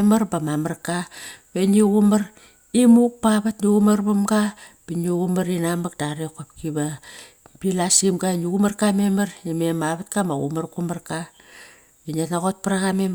memar bama marka. Ve ngi qumar imuk pavet, ngi qumar vamga ba ngi qumar inamak darek boqopki va ngi bilasim ga, ngi qumar ka memar emem avatka ma qumar qumarka. Ingia naqot paraqa memar,